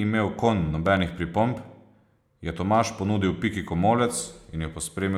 imel konj nobenih pripomb, je Tomaž ponudil Piki komolec in jo pospremil